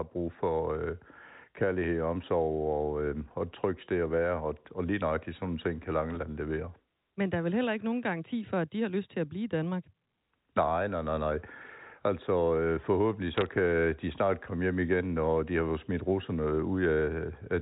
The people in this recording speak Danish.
brug for øh, kærlighed, omsorg og, øh, og et trygt sted at være, og, og lige nøjagtigt sådan nogle ting kan Langeland levere. Men der er vel heller ikke nogen garanti for, at de har lyst til at blive i Danmark? Nej, nej, nej, nej. Altså øh, forhåbentlig så kan de snart komme hjem igen, og de har jo smidt russerne ud af, af,